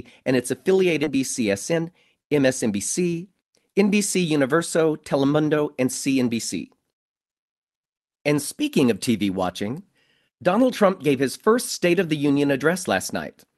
and its affiliated NBCSN, MSNBC, NBC Universo, Telemundo, and CNBC. And speaking of TV watching, Donald Trump gave his first State of the Union address last night.